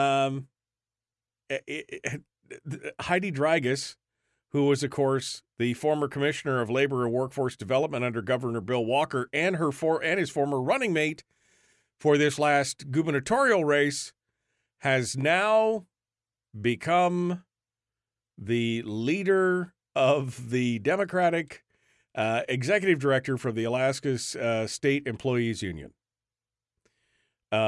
Um, it, it, it, Heidi Dragas, who was, of course, the former commissioner of labor and workforce development under Governor Bill Walker, and her for and his former running mate for this last gubernatorial race, has now become the leader of the Democratic uh, executive director for the Alaska uh, State Employees Union.